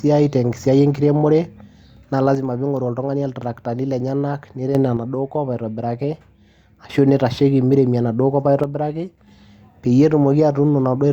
siai te siai enkiremore naa lazima piing'oru oltung'ani oltraktani niirem enduo kop aitobiraki ashu nitasheki miremi enaduo kop aitobiraki peyie etumoki atuuno inaduo